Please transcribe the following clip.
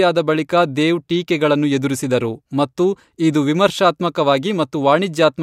ಬಳಿಕ ದೇವ್ ಟೀಕೆಗಳನ್ನು ಎದುರಿಸಿದರು, ಮತ್ತು ಇದು ವಿಮರ್ಶಾತ್ಮಕವಾಗಿ ಮತ್ತು ವಾಣಿಜ್ಯಾತ್ಮಕವಾಗಿ